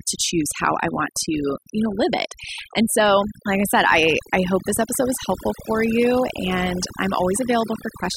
to choose how I want to, you know, live it. And so, like I said, I I hope this episode was helpful for you. And I'm always available for